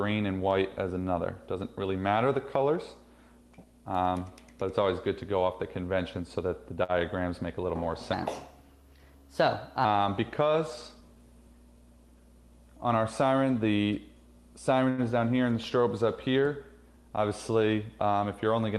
green and white as another. Doesn't really matter the colors, um, but it's always good to go off the convention so that the diagrams make a little more sense. So, um, because on our siren, the siren is down here and the strobe is up here, obviously, um, if you're only going